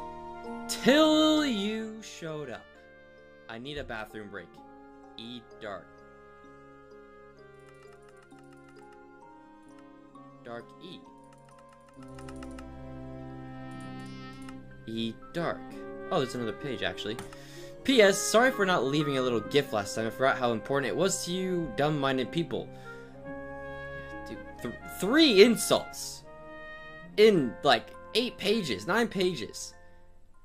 Till you showed up. I need a bathroom break. E dark. dark E. E dark. Oh, there's another page, actually. P.S. Sorry for not leaving a little gift last time. I forgot how important it was to you dumb-minded people. Dude, th three insults! In, like, eight pages, nine pages.